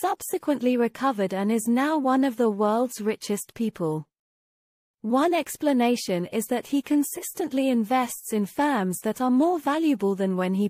subsequently recovered and is now one of the world's richest people. One explanation is that he consistently invests in firms that are more valuable than when he